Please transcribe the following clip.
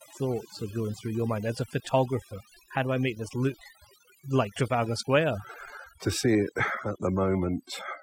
thoughts are going through your mind as a photographer? How do I make this look like Trafalgar Square? To see it at the moment